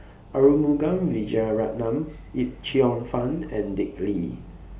Arumugam Vijiaratnam Yip Cheong Fun and Dick Lee